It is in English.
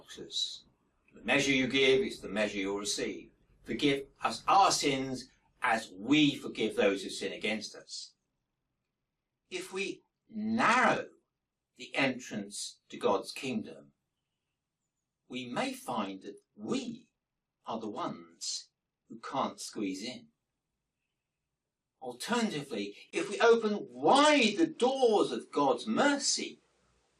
paradoxes. The measure you give is the measure you'll receive. Forgive us our sins as we forgive those who sin against us. If we narrow the entrance to God's kingdom, we may find that we are the ones who can't squeeze in. Alternatively, if we open wide the doors of God's mercy,